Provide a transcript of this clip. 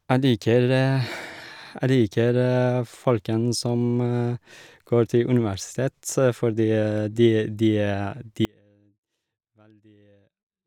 æ liker Jeg liker folkene som går til universitet fordi de e de e de